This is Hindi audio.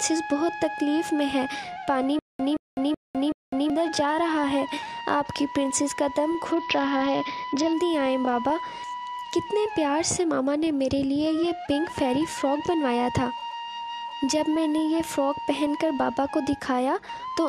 प्रिंसेस बहुत तकलीफ़ में है पानी अंदर जा रहा है आपकी प्रिंसेस का दम घुट रहा है जल्दी आएँ बाबा कितने प्यार से मामा ने मेरे लिए ये पिंक फेरी फ्रॉक बनवाया था जब मैंने ये फ़्रॉक पहनकर बाबा को दिखाया तो